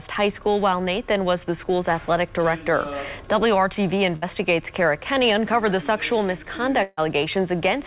High School while Nathan was the school's athletic director. WRTV investigates Kara Kenny uncovered the sexual misconduct allegations against